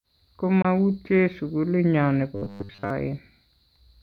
komautye sugulinyo nebo kipsoen